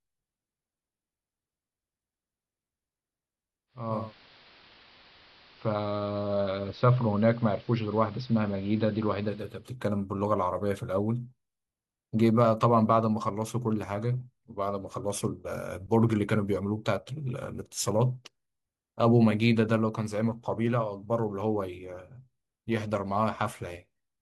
اه فسافروا هناك ما عرفوش غير واحدة اسمها مجيدة دي الوحيدة اللي كانت بتتكلم باللغة العربية في الأول جه بقى طبعا بعد ما خلصوا كل حاجة وبعد ما خلصوا ال- البرج اللي كانوا بيعملوه بتاعت ال- الاتصالات أبو مجيدة ده اللي هو كان زعيم القبيلة أجبره اللي هو ي- يحضر معاه حفلة يعني